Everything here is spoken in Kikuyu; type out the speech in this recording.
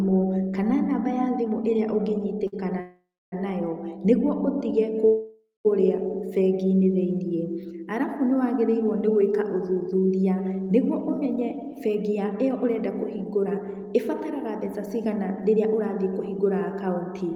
thimũ kana namba ya thimũ ĩrĩa ũngĩnyitĩkana nayo, nĩguo ũtige kũrĩa bengi-inĩ thĩiniĩ. Arabu nĩwagĩrĩirũo nĩ gũĩka ũthuthuria, nĩguo ũmenye, bengi ya ĩyo ũrenda kũhingũra ĩbataraga mbeca cigana rĩrĩa ũrathiĩ kũhingũra akaunti.